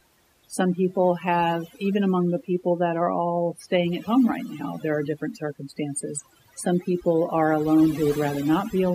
Some people have, even among the people that are all staying at home right now, there are different circumstances. Some people are alone who would rather not be